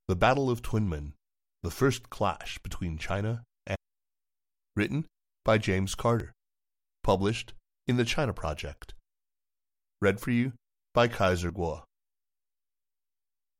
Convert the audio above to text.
the Battle of Tunmen, the first clash between China and Written by James Carter. Published in The China Project. Read for you by Kaiser Kuo.